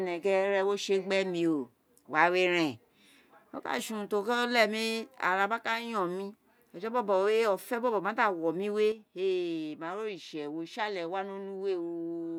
ewe gerere wo sé gbe emi o, wè we ran o ka sé nuun ti o ka leghe mi ara gbaka you mi ojo bobo wé ofe bobo ma da wo miwi mo gin oritse wo sa eile wa ni onuwé o